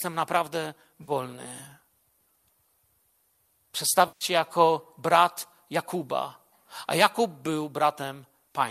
jestem naprawdę wolny. Przedstawia się jako brat Jakuba, a Jakub był bratem